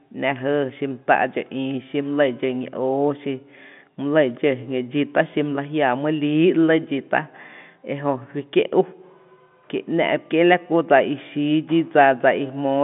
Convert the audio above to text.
nⱥ’ re jɇɇ xí my tá’ dxó ï xí my lɇ dxó ñí oo xí my lɇ dxó jñó dxíta’, xí my lɇ jiaa mý líí lɇ tá’ ejö fí kié’ ú, kie’ ‘nⱥ ba kié’ la kú dsa i xíí dxí dsa, dsa i jmóó